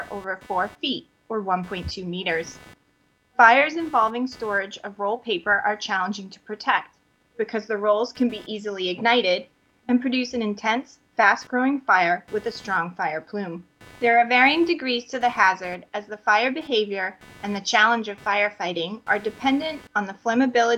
over 4 feet or 1.2 meters. Fires involving storage of roll paper are challenging to protect because the rolls can be easily ignited and produce an intense, fast growing fire with a strong fire plume. There are varying degrees to the hazard as the fire behavior and the challenge of firefighting are dependent on the flammability